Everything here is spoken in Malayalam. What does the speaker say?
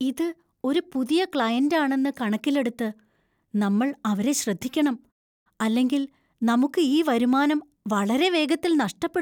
ഇത് ഒരു പുതിയ ക്ലയന്‍റ് ആണെന്ന് കണക്കിലെടുത്ത്, നമ്മൾ അവരെ ശ്രദ്ധിക്കണം, അല്ലെങ്കിൽ നമുക്ക് ഈ വരുമാനം വളരെ വേഗത്തിൽ നഷ്ടപ്പെടും.